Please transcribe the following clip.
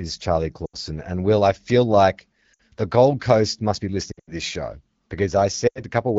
is Charlie Clausen. And Will, I feel like the Gold Coast must be listening to this show because I said a couple of